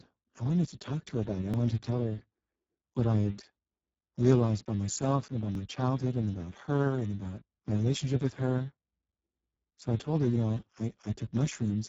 I wanted to talk to her about it. I wanted to tell her what I had realized about myself and about my childhood and about her and about my relationship with her. So I told her, you know, I, I took mushrooms